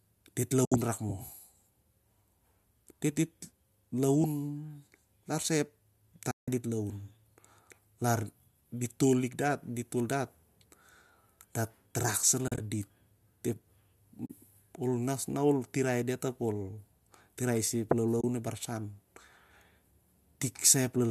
dit laun rak moh. Larsa ep tarai dit laun, di tol dat, dat rak sa lar dit. Ol nos ap nol